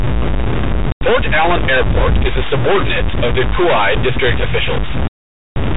Port Allen Airport is a subordinate of the Kauai District officials.